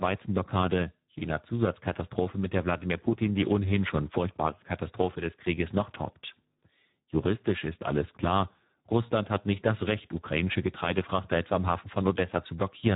Weizenblockade jener Zusatzkatastrophe, mit der Wladimir Putin die ohnehin schon furchtbare Katastrophe des Krieges noch toppt? Juristisch ist alles klar, Russland hat nicht das Recht, ukrainische Getreidefrachter etwa am Hafen von Odessa zu blockieren.